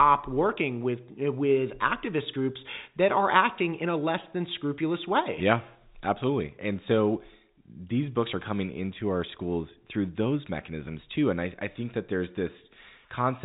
working with with activist groups that are acting in a less than scrupulous way. Yeah, absolutely. And so these books are coming into our schools through those mechanisms too. And I, I think that there's this concept